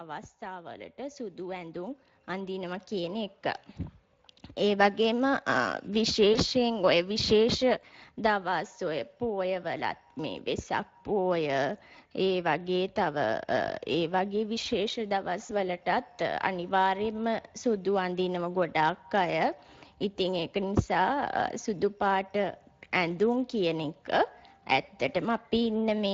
අවස්ථා වලට සුදු ඇඳුම් අඳිනවා කියන එක. ඒවගේම විශේෂයෙන් ඔය විශේෂ දවස් ඔය පෝය වලත් වෙසක් පෝය ඒ වගේ තව ඒ වගේ විශේෂ දවස් වලටත් අනිවාර්යෙන්ම සුදු අඳිනවා ගොඩාක් අය. ඉතින් ඒක නිසා සුදු පාට ඇඳුම් කියන එක ඇත්තටම අපි ඉන්න